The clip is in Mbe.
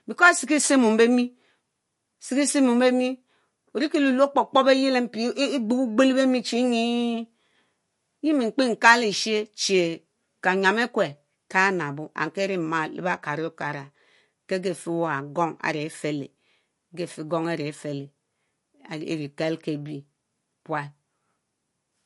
because aré tséku-tse mom béa mi, aretsekitsemom bemi orikiluélué o'kpobkpob ayie lee-mpi egbewuugbe léé bemi chi enyiee, yie mi kpé kpe kaly eshie chéé kanyan E'kue kenabo andkééri-mal le bakal okara keegeb feá Ewà kõng aré ifele kekeh feá aré ifele aré ifele aré irikelkebie puát